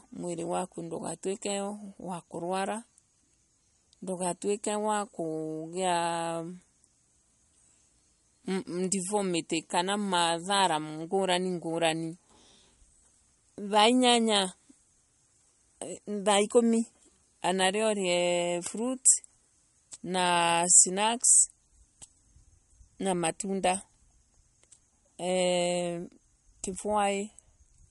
mwiri waku ndugatwike kurwarwa. Ndugaituke wa kugia ndifomiti kana mathara ngurani ngurani. Thaa inyanya Thaa ikumi anario urie fruits na snacks na matunda Eeh kivaai